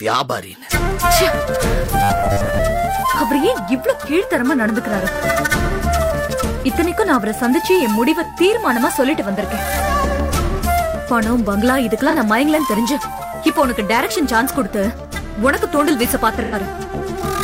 வியாபாரின்னு அவர் ஏன் இவ்வளவு கீழ்த்தரமா நடந்துக்கிறாரு இத்தனைக்கும் நான் அவரை சந்திச்சு என் முடிவை தீர்மானமா சொல்லிட்டு வந்திருக்கேன் பணம் பங்களா இதுக்கெல்லாம் நான் மயங்கலன்னு தெரிஞ்சு இப்போ உனக்கு டைரக்ஷன் சான்ஸ் கொடுத்து உனக்கு தூண்டல் வீச பார்த்திருக்காரு